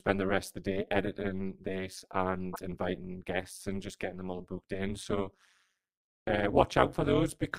spend the rest of the day editing this and inviting guests and just getting them all booked in. So uh, watch out for those because